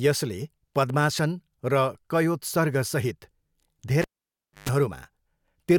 यसले पद्मासन र कयोत्सर्गसहित धेरै आसनहरूमा